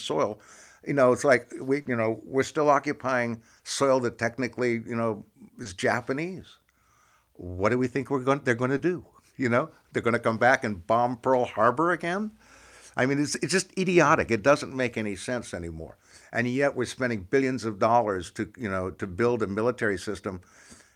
soil. You know, it's like we, you know, we're still occupying soil that technically, you know, is Japanese. What do we think we're going? They're going to do? You know, they're going to come back and bomb Pearl Harbor again. I mean, it's, it's just idiotic. It doesn't make any sense anymore. And yet we're spending billions of dollars to, you know, to build a military system